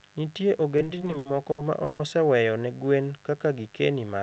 Nitie ogendini moko ma oseweyo ne gwen kaka gikeni